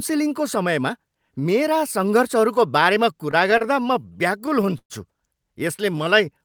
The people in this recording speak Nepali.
काउन्सिलिङको समयमा मेरा सङ्घर्षहरूको बारेमा कुरा गर्दा म व्याकुल हुन्छु। यसले मलाई